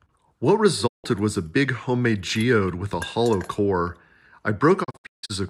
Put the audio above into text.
What resulted was a big homemade geode with a hollow core. I broke off pieces of